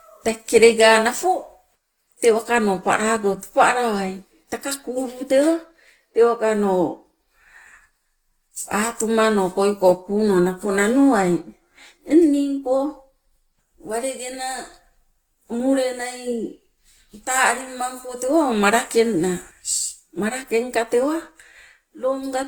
tee kelega napo te wakano paalago topa alawai, teka kuulu tewa te wakano atumano koi ko kuuno napo nanuai. Eng ningpo walenge naa muule nai ita alimampo tewo awo malakeng naa, malakeng ka tewa loonga